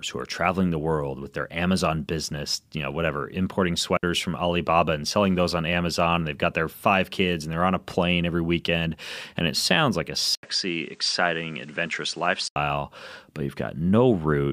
who are traveling the world with their Amazon business, you know, whatever, importing sweaters from Alibaba and selling those on Amazon. They've got their five kids and they're on a plane every weekend, and it sounds like a sexy, exciting, adventurous lifestyle, but you've got no roots.